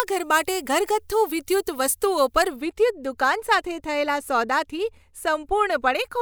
ઘર માટે ઘરગથ્થુ વિદ્યુત વસ્તુઓ પર વિદ્યુત દુકાન સાથે થયેલા સોદાથી સંપૂર્ણપણે